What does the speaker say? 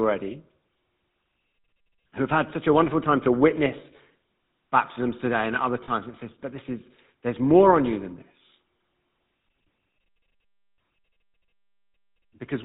already who have had such a wonderful time to witness baptisms today and other times. And it says, but this is, there's more on you than this. Because